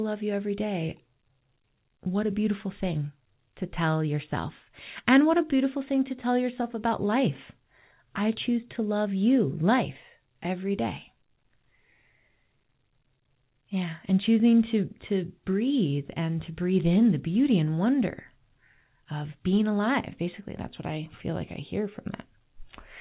love you every day. What a beautiful thing to tell yourself. And what a beautiful thing to tell yourself about life. I choose to love you, life every day. Yeah, and choosing to to breathe and to breathe in the beauty and wonder of being alive. Basically, that's what I feel like I hear from that.